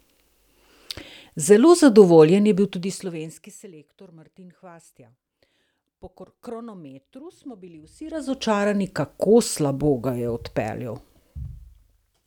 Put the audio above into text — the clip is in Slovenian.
Zelo zadovoljen je bil tudi slovenski selektor Martin Hvastija: "Po kronometru smo bili vsi razočarani, kako slabo ga je odpeljal.